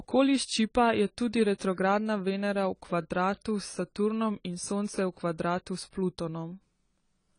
Okoli ščipa je tudi retrogradna Venera v kvadratu s Saturnom in Sonce v kvadratu s Plutonom.